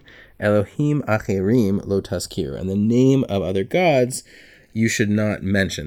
Elohim acherim lo taskir. And the name of other gods you should not mention.